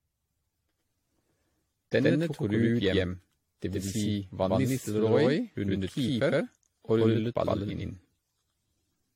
Denne tok Ruud hjem, dvs. van Nistelrooy rundet keeper og rullet ballen inn.